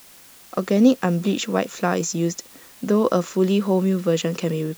organic unbleached white flour is used though A fully wholemeal version can be